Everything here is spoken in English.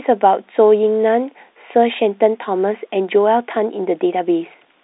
about Zhou Ying Nan Sir Shenton Thomas and Joel Tan in the database